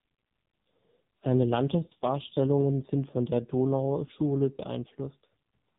Seine Landschaftsdarstellungen sind von der Donauschule beeinflusst.